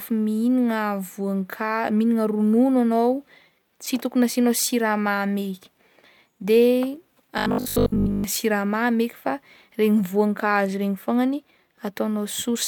kaofa mihignana voanka- mihignana ronono anao tsy tokony asianao siramamy eky, de anao tsy tokony mihignana siramamy eky fa regny voankazo regny fognany ataonao source